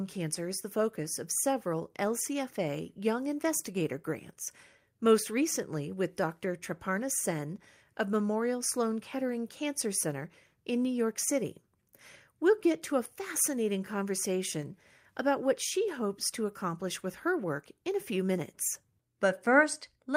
cancer is the focus of several LCFA Young Investigator grants, most recently with Dr. Triparna Sen of Memorial Sloan Kettering Cancer Center in New York City. We'll get to a fascinating conversation about what she hopes to accomplish with her work in a few minutes. But first,